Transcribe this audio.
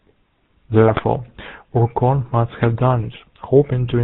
Therefore, Urkonn must have done it, hoping to